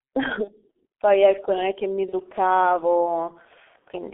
Poi ecco, non è che mi truccavo,